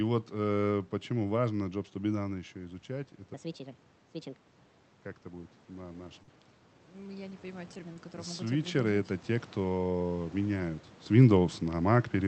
вот э, почему важно Jobs to be done еще изучать, это свитчеры, свитчинг. Как это будет на нашем? Я не понимаю термин, который могу Свитчеры — это те, кто меняют. С Windows на Mac